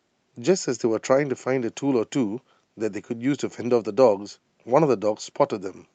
just as they were trying to find A tool or two that they could use to fend off the dogs one of the dogs spotted them